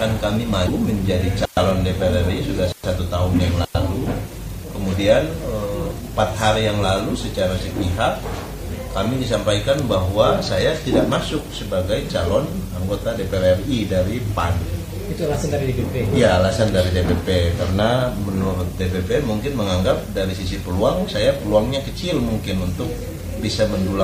kami maju menjadi calon DPR RI sudah satu tahun yang lalu. Kemudian eh, empat hari yang lalu secara sepihak kami disampaikan bahwa saya tidak masuk sebagai calon anggota DPR RI dari PAN. Itu alasan dari DPP? Iya, alasan dari DPP. Karena menurut DPP mungkin menganggap dari sisi peluang, saya peluangnya kecil mungkin untuk bisa mendulang